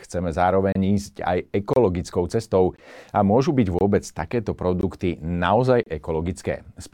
chceme zároveň ísť aj ekologickou cestou? A môžu byť vôbec takéto produkty na naozaj ekologické?